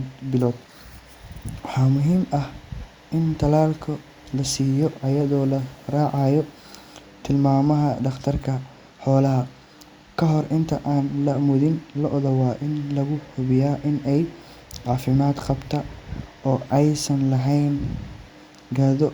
bilood. Waxaa muhiim ah in tallaalka la siiyo iyadoo la raacayo tilmaamaha dhakhtarka xoolaha. Kahor inta aan la mudin, lo’da waa in la hubiyaa in ay caafimaad qabaan oo aysan lahayn qandho